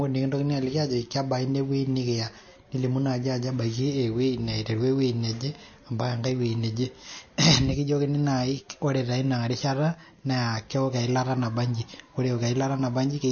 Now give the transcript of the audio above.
nekintokini aaliki aajoiki kebaa inewei nikiya nilimu naa ajo ebaiki ewi aiteru ewei neje ampaka ewei neje nikijokini naai oree taa ina rishata naa keok eilata nabanji ore eok eilata naa banji naa keyieu